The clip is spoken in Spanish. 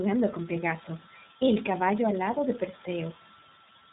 jugando con Pegaso, el caballo alado de Perseo.